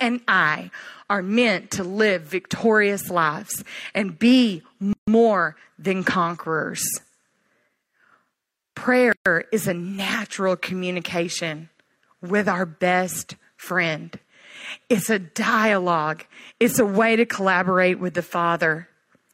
and I are meant to live victorious lives and be more than conquerors. Prayer is a natural communication with our best friend. It's a dialogue. It's a way to collaborate with the Father.